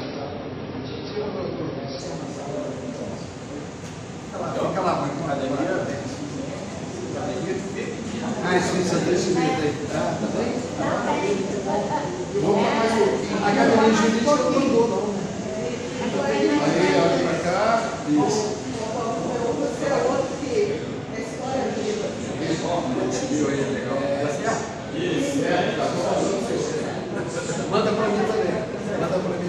Vamos mais um pouquinho. Manda mim também.